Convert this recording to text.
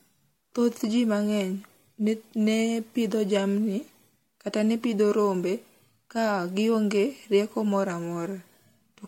thoth ji mang'eny ne pidho jamni kata ne pidho rombe ka gionge rieko moro amora, to